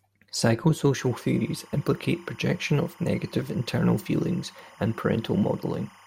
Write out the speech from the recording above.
Psychosocial theories implicate projection of negative internal feelings and parental modeling.